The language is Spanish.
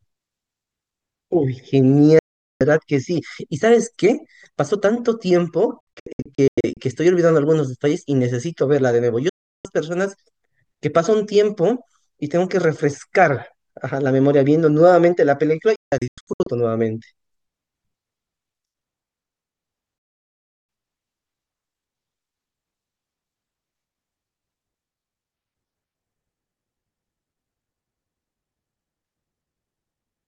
Uy, genial, verdad que sí. ¿Y sabes qué? Pasó tanto tiempo que, eh, que, que estoy olvidando algunos detalles y necesito verla de nuevo. Yo esas personas que pasa un tiempo y tengo que refrescar ajá, la memoria viendo nuevamente la película y la disfruto nuevamente.